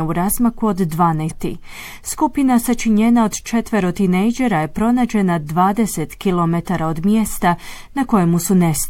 u razmaku od 12 sati. Skupina sačinjena od četvero tinejdžera je pronađena 20 km od mjesta na kojemu su nestali,